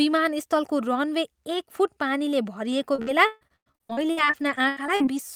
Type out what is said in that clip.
विमानस्थलको runway एक foot पानीले भरिएको बेला मैले आफ्ना आँखालाई